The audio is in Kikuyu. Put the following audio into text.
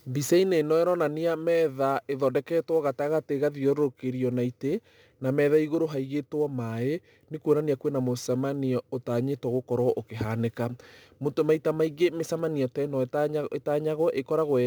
Mbica-inĩ ĩno ĩronania metha ĩthondeketwo gatagatĩ ĩgathiũrũrũkĩrio na itĩ, na metha igũrũ haigĩtwo maaĩ, nĩ kuonania kwĩna mũcemano ũtanyĩtwo gũkorwo ũkĩhanĩka. Mũtu, maita maingĩ mĩcemanio teno ĩtanya, ĩtanyagwo ĩrĩ